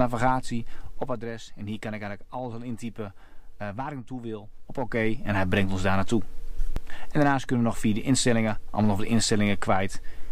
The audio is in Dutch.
navigatie, op adres. En hier kan ik eigenlijk alles aan intypen eh, waar ik naartoe wil. Op oké en hij brengt ons daar naartoe. En daarnaast kunnen we nog via de instellingen, allemaal nog de instellingen kwijt.